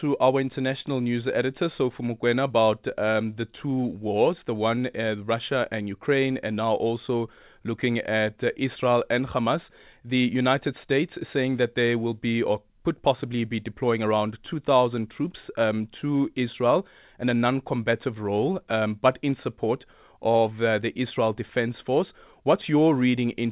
to our international news editor, Sophie Mokoena, about um, the two wars the one uh, Russia and Ukraine, and now also looking at uh, Israel and Hamas. The United States saying that they will be or could possibly be deploying around 2,000 troops um, to Israel in a non combative role, um, but in support of uh, the Israel Defense Force. What's your reading into